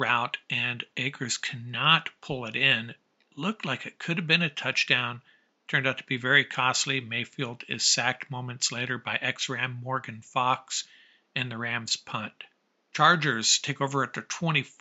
route, and Akers cannot pull it in. Looked like it could have been a touchdown. Turned out to be very costly. Mayfield is sacked moments later by ex Ram Morgan Fox, and the Rams punt. Chargers take over at the 24.